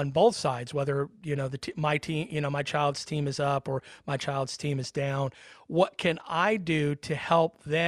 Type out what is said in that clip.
both sides? Whether you know the t- my team, you know my child's team is up or my child's team is down. What can I do to help